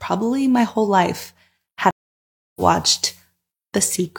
probably my whole life had watched The Secret.